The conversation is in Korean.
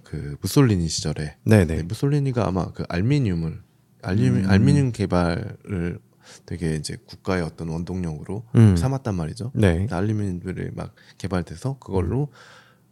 그 무솔리니 시절에 네네. 네. 네, 무솔리니가 아마 그 알미늄을 알미늄, 음. 알미늄 개발을 되게 이제 국가의 어떤 원동력으로 음. 삼았단 말이죠. 네. 알루미늄들이 막 개발돼서 그걸로 음.